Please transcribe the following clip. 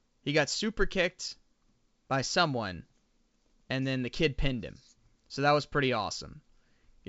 He got super kicked by someone, and then the kid pinned him. So that was pretty awesome.